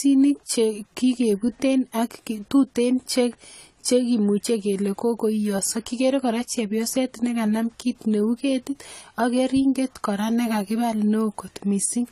indisinik chekikeputen ak tutin chekimuche kele kokoiyoso kikere kora chepyoset nekanam kiit neu ketit ak keringet kora nekakipal ne oo kot mising'